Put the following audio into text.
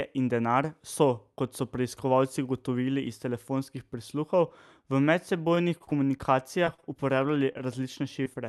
in denar so, kot so preiskovalci ugotovili iz telefonskih prisluhov, v medsebojnih komunikacijah uporabljali različne šifre.